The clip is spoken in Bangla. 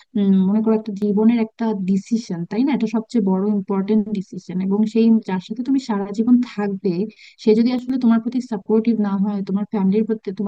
উম, মনে করো একটা জীবনের একটা ডিসিশন তাই না এটা সবচেয়ে বড় ইম্পর্টেন্ট ডিসিশন এবং সেই যার সাথে তুমি সারা জীবন থাকবে সে যদি আসলে তোমার প্রতি সাপোর্টিভ না হয় তোমার ফ্যামিলির প্রতি